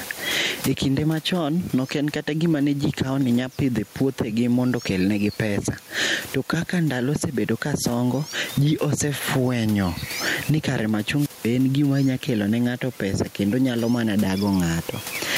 Ekinde machon noken kata gima ne jii kao ni nya pidho e puothegi mondo okel negi pesa, to kaka ndalo osebedo kasongo, jii osefwenyo ni machunga be gima nyalo kelo ne ngato pesa kendo nyalo dago ngato.